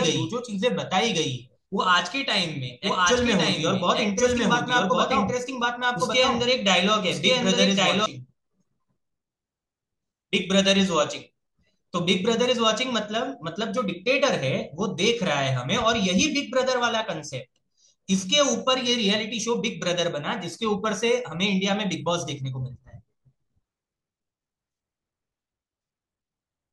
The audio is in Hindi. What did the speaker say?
जो जो चीजें बताई गई है वो आज के टाइम में एक्चुअल में होती है और बहुत इंटरेस्टिंग बात मैं आपको बताऊं उसके अंदर एक डायलॉग है Big Brother is watching Big Brother is watching तो बिग ब्रदर इज वॉचिंग मतलब मतलब जो डिक्टेटर है वो देख रहा है हमें और यही बिग ब्रदर वाला कंसेप्ट इसके ऊपर ये रियलिटी शो बिग ब्रदर बना जिसके ऊपर से हमें इंडिया में बिग बॉस देखने को मिलता है